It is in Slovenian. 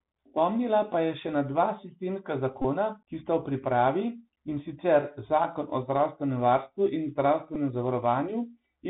Spomnila pa je še na dva sistemska zakona, ki sta v pripravi, in sicer zakon o zdravstvenem varstvu in zdravstvenem zavarovanju